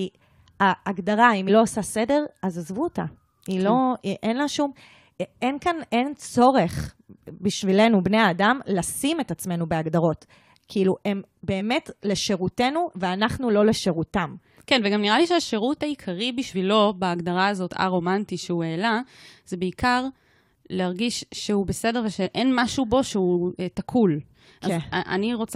ההגדרה, אם היא לא עושה סדר, אז עזבו אותה. היא כן. לא, היא, אין לה שום... אין כאן, אין צורך בשבילנו, בני האדם, לשים את עצמנו בהגדרות. כאילו, הם באמת לשירותנו, ואנחנו לא לשירותם. כן, וגם נראה לי שהשירות העיקרי בשבילו, בהגדרה הזאת, הרומנטי שהוא העלה, זה בעיקר להרגיש שהוא בסדר ושאין משהו בו שהוא אה, תקול. כן. אז אני רוצה